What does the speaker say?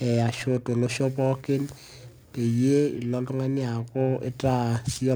eashu tolosho pookin. peyie ilo oltungai aaku itaa siiyie